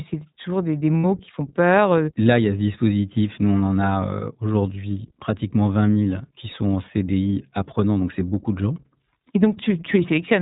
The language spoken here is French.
C'est toujours des, mots qui font peur. Euh. Là, il y a ce dispositif. Nous, on en a euh, aujourd'hui pratiquement 20 000 qui sont en CDI apprenant donc c'est beaucoup de gens. Et donc, tu, les sélectionnes,